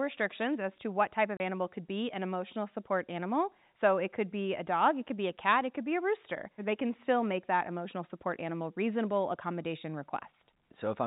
restrictions as to what type of animal could be an emotional support animal. So it could be a dog, it could be a cat, it could be a rooster. They can still make that emotional support animal reasonable accommodation request. So if I'm